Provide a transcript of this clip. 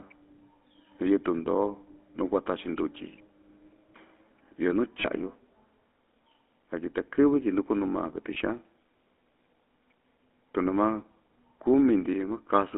nuu yɨꞌɨ tundoo nuu kuata‑chi ndutyi iyo nuu tyaꞌyu vatyi takɨvɨ tyi ndukunu maa kɨtɨ xaan tuu nuu maa kumi‑ndi maa kasɨ‑ndi